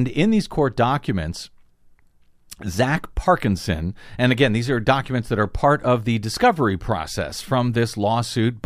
in these court documents, Zach Parkinson, and again, these are documents that are part of the discovery process from this lawsuit